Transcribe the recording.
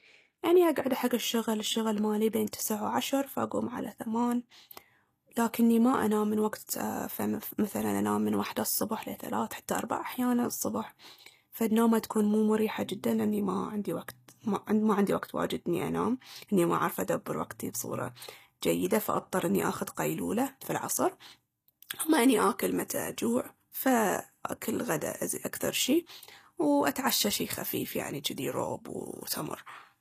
أني أقعد حق الشغل، الشغل مالي بين تسع وعشر، أقوم على ثمان لكني ما أنام من وقت فمثلاً انام من وحدة الصبح لي ثلاث، حتى أربع أحياناً الصبح فالنومة تكون مو مريحة جداً لأني ما عندي وقت- ما عندي وقت واجد إني انام لأني ما اعرف ادبر وقتي بصورة جيدة، فأضطر اني آخذ قيلولة في العصر أما أني آكل متى أجوع فآكل غدا أكثر شي وأتعشى شي خفيف يعني جذي روب وتمر